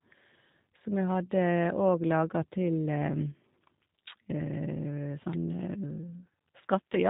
Så vi hadde òg laga til sånn skattejakt.